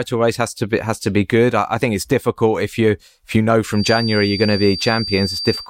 race has to be has to be good. I, I, think it's difficult if you if you know from January you're going to be champions. It's difficult